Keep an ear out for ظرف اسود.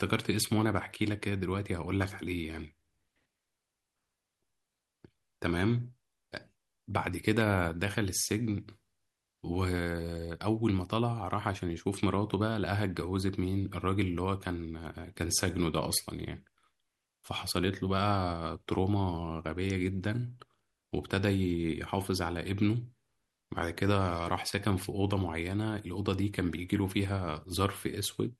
افتكرت اسمه وانا بحكي لك كده دلوقتي هقول لك عليه يعني تمام بعد كده دخل السجن واول ما طلع راح عشان يشوف مراته بقى لقاها اتجوزت مين الراجل اللي هو كان كان سجنه ده اصلا يعني فحصلت له بقى تروما غبية جدا وابتدى يحافظ على ابنه بعد كده راح سكن في أوضة معينة الأوضة دي كان بيجيله فيها ظرف أسود